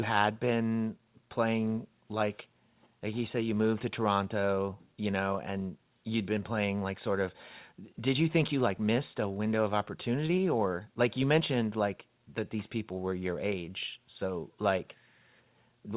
had been playing like like you say you moved to Toronto, you know, and you'd been playing like sort of did you think you like missed a window of opportunity or like you mentioned like that these people were your age. So like what